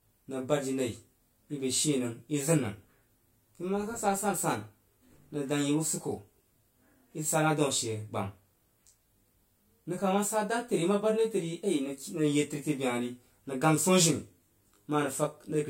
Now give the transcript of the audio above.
ma anəng pad yi lai i bəi shi nəng izən nəng ima kah sa asansan nəng yi usuko nəng sid sa na dau ashe gbami nəng kah ma sa dad təri i ma bad nai təri iyi ai nəng yed təri ke behah ri nəng gang swoh jini ma a nəng tag na